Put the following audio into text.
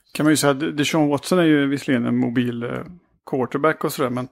Kan man ju säga, att Dijon Watson är ju visserligen en mobil eh, quarterback och sådär, men